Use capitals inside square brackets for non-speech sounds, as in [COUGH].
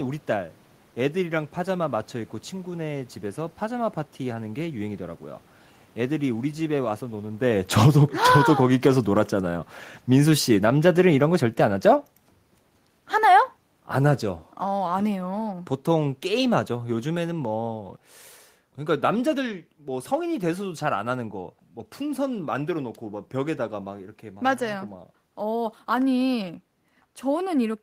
우리 딸, 애들이랑 파자마 맞춰 입고 친구네 집에서 파자마 파티 하는 게 유행이더라고요. 애들이 우리 집에 와서 노는데 저도 [GASPS] 저도 거기 껴서 놀았잖아요. 민수 씨, 남자들은 이런 거 절대 안 하죠? 하나요? 안 하죠. 어, 안 해요. 보통 게임 하죠. 요즘에는 뭐 그러니까 남자들 뭐 성인이 돼서도 잘 안 하는 거. 뭐 풍선 만들어 놓고 막 벽에다가 막 이렇게 막 맞아요. 막. 어, 아니 저는